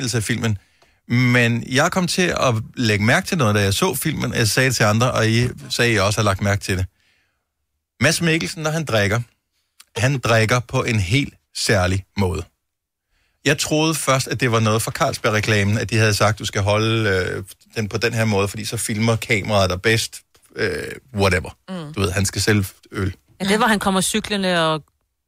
anmeldelse af filmen. Men jeg kom til at lægge mærke til noget, da jeg så filmen. Jeg sagde det til andre, og I sagde, at I også har lagt mærke til det. Mads Mikkelsen, når han drikker, han drikker på en helt særlig måde. Jeg troede først, at det var noget fra Carlsberg-reklamen, at de havde sagt, at du skal holde øh, den på den her måde, fordi så filmer kameraet dig bedst, øh, whatever. Mm. Du ved, han skal sælge øl. Ja, det var, han kommer cyklende og